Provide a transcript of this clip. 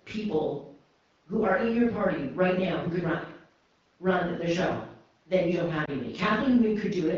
people who are in your party right now who could run run the show, then you don't have anybody. Kathleen Wynne could do it.